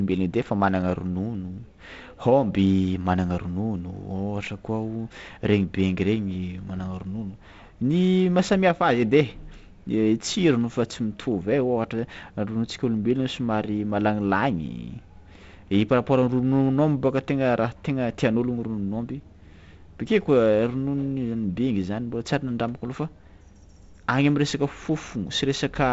olombelogno edy ai fa managna ronono, ômby managna ronono ôhatra koa o regny bengy regny managna ronono, ny maha-samy hafa azy edy ai i tsirony efa tsy mitovy ai ôhatra zay, rononontsika olombelogno somary malagnilagny i- par rapport ny rononon'ômby bôka tegna raha tegna tian'ôlogno rononon'ômby, bakeo koa rononon'ny bengy zany rô tsary nandramako aloha fa agny am'resaka fôfogno sy resaka